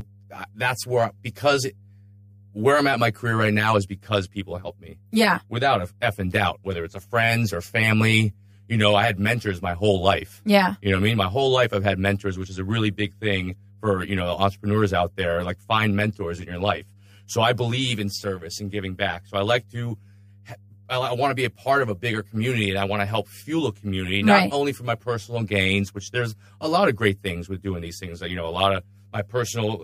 That's where because it, where I'm at my career right now is because people helped me. Yeah. Without a effing doubt, whether it's a friends or family. You know, I had mentors my whole life. Yeah. You know I mean? My whole life I've had mentors, which is a really big thing for, you know, entrepreneurs out there. Like find mentors in your life. So I believe in service and giving back. So I like to I, want to be a part of a bigger community and I want to help fuel a community, not right. only for my personal gains, which there's a lot of great things with doing these things. you know, a lot of my personal